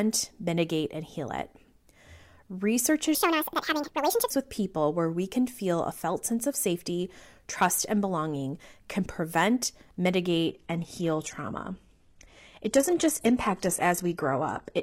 mitigate, and heal it. Research has shown us that having relationships with people where we can feel a felt sense of safety, trust, and belonging can prevent, mitigate, and heal trauma. It doesn't just impact us as we grow up, it